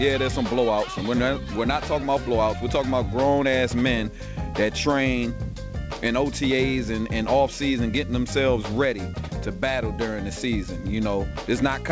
Yeah, there's some blowouts, and we're not we're not talking about blowouts. We're talking about grown ass men that train in OTAs and, and off season, getting themselves ready to battle during the season. You know, it's not